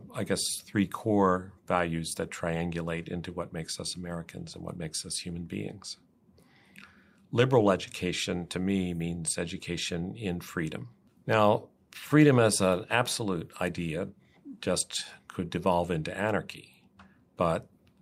I guess, three core values that triangulate into what makes us Americans and what makes us human beings. Liberal education to me means education in freedom. Now, freedom as an absolute idea just could devolve into anarchy. But